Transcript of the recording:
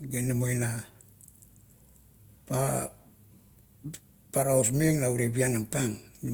la namo ina parausmeng na urie pianam pang, namo